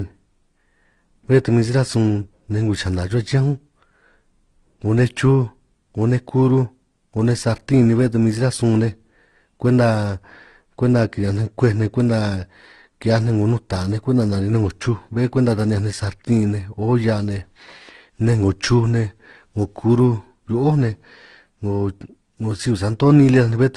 bé ta min si ránj sun nej ngwii chana, rruhua chiñán únj 'ngo nej chuj 'ngo nej kuruj 'ngo nej sartin ni bé ta min si ránj sun nej, kwenta kwenta kiri'ñanj nej kwej kwenta ki'hiaj nej 'ngo nuta nej, kwenta nari nej 'ngo chuj bé kwenta ta ni'ñanj nej sartin nej, olla nej nej 'ngo chuj nej 'ngo kuruj hioó nej 'ngo siusantoni lí, bé ta